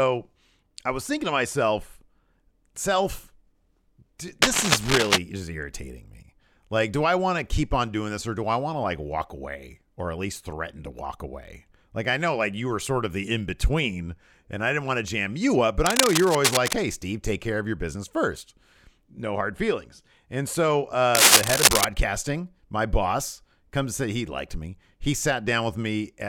so I was thinking to myself, self, this is really is irritating me. Like, do I want to keep on doing this, or do I want to like walk away? or at least threaten to walk away. Like I know like you were sort of the in between and I didn't want to jam you up, but I know you're always like, "Hey Steve, take care of your business first. No hard feelings." And so uh, the head of broadcasting, my boss, comes to say he liked me. He sat down with me at